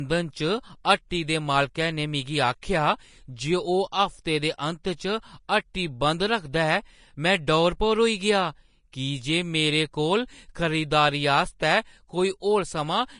London च हट्टी दे मालकै ने मिगी आखेआ जे ओह्‌ हफ्ते दे अंत च हट्टी बंद रखदा ऐ, में डौर-भौर होई गेआ की जे मेरे कोल खरीदारी आस्तै कोई होर समां